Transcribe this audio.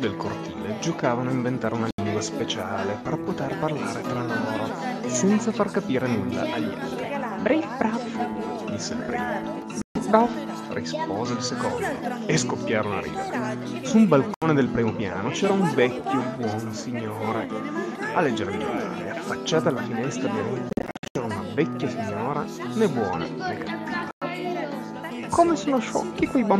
del cortile, giocavano a inventare una lingua speciale per poter parlare tra loro, senza far capire nulla agli altri. Brif braf, disse il primo. braf, rispose il secondo, e scoppiarono a ridere. Su un balcone del primo piano c'era un vecchio buon signore. A leggere il giornale, affacciata alla finestra del petto c'era una vecchia signora, né buona né cattiva. Come sono sciocchi quei